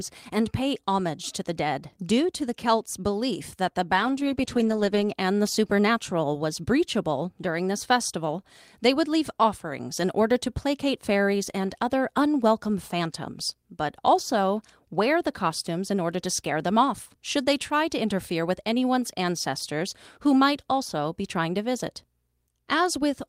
and pay homage to the dead. Due to the Celts' belief that the boundary between the living and the supernatural was breachable during this festival, they would leave offerings in order to placate fairies and other unwelcome phantoms, but also wear the costumes in order to scare them off, should they try to interfere with anyone's ancestors who might also be trying to visit. As with